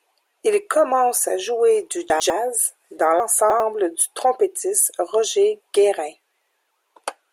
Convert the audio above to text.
Il commence à jouer du jazz dans l'ensemble du trompettiste Roger Guérin.